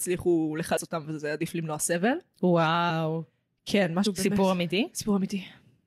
הצליחו לחלץ אותם וזה עדיף למנוע סבל. וואו. כן, משהו סיפור באמת... סיפור אמיתי? סיפור אמיתי.